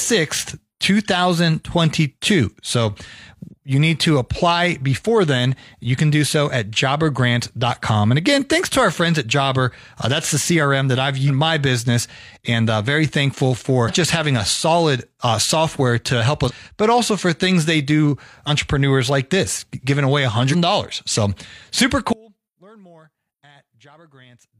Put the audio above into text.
sixth, two thousand twenty two. So you need to apply before then, you can do so at jobbergrant.com. And again, thanks to our friends at Jobber. Uh, that's the CRM that I've my business. And uh, very thankful for just having a solid uh, software to help but also for things they do entrepreneurs like this, giving away $150,000. So super cool. jobbergrants.com.